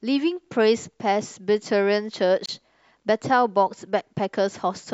Living Praise Presbyterian Church Betel Box Backpackers Hostel